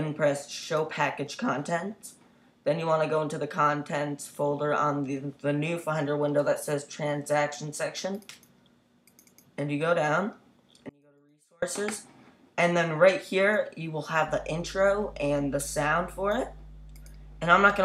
and press show package contents. Then you want to go into the contents folder on the, the new Finder window that says transaction section. And you go down and resources and then right here, you will have the intro and the sound for it. And I'm not going